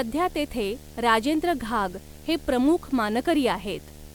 सध्या तेथे राजे॑द्र घाग हे प्रमुख मानकरी आहेत.